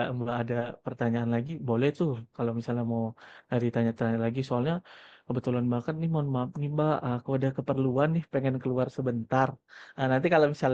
Mbak ada pertanyaan lagi, boleh tuh kalau misalnya mau ditanya-tanya lagi. Soalnya kebetulan banget nih, mohon maaf nih Mbak, aku ada keperluan nih, pengen keluar sebentar. Ah, nanti kalau misalnya